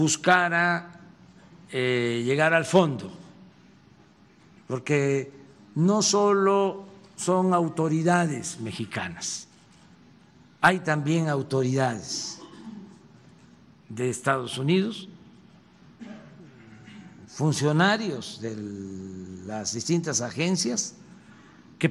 buscara eh, llegar al fondo, porque no solo son autoridades mexicanas, hay también autoridades de Estados Unidos, funcionarios de las distintas agencias que